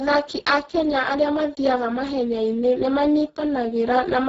Andũ a Kenya arĩa mathiaga mahenya-inĩ nĩ manyitanagĩra na